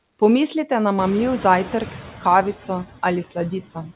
Pomislite na mamljiv zajtrk, kavico ali sladico.